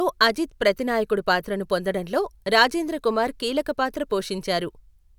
అజిత్ ప్రతినాయకుడు పాత్రను పొందడంలో రాజేంద్ర కుమార్ కీలక పాత్ర పోషించారు.